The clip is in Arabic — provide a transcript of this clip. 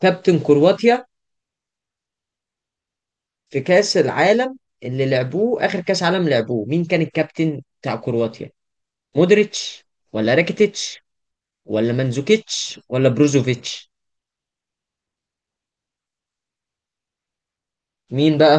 كابتن كرواتيا في كأس العالم اللي لعبوه آخر كأس عالم لعبوه مين كان الكابتن بتاع كرواتيا مودريتش ولا راكيتيتش ولا مانزوكيتش ولا بروزوفيتش مين بقى